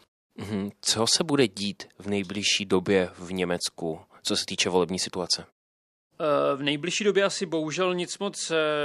Mhm. Co se bude dít v nejbližší době v Německu, co se týče volební situace? Eh, v nejbližší době asi bohužel nic moc eh,